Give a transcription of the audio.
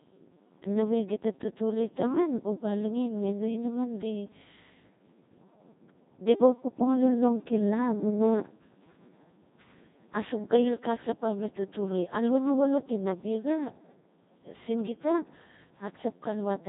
nawe, gita totore taman uba aloxen we no inaman di, di ba xap pupua ngali long xilala amuina asuk xail xacep abala totore. A lua no xolot ina, biaxa sin gita a chap xal we